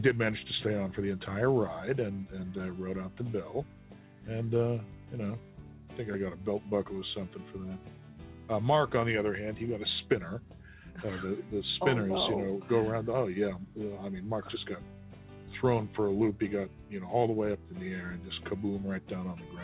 did manage to stay on for the entire ride and and uh, out the bill, and uh, you know, I think I got a belt buckle or something for that. Uh, Mark, on the other hand, he got a spinner. Uh, the, the oh, spinners, oh, no. you know, go around. The, oh yeah, I mean, Mark just got thrown for a loop. He got you know all the way up in the air and just kaboom right down on the